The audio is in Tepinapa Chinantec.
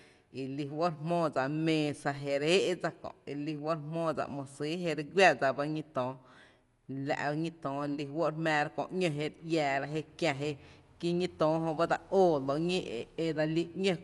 i re lí fó’ re jmóódsa méésa jé re é’ dsa kö’ re lí fó’ re jmóódsa ´mo sýý jé re guⱥ dsa ba ñí töó la’ ba ñí töó re lí fó’ re jmⱥⱥra kö ‘ñó jé re iäära jé kiä je kí ñí töó jö ba dse óó ló ñí edse lí ‘ñó